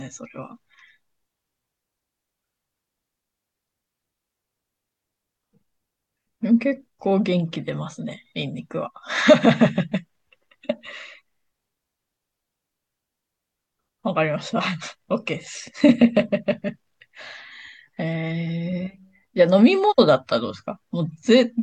ね、それは。でも結構元気出ますね、ニンニクは。わかりました。OK です。へえ。じゃあ飲み物だったらどうですかもうぜ、